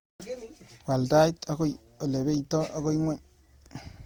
Wal tait akoi olebeitai akoi ing'ony.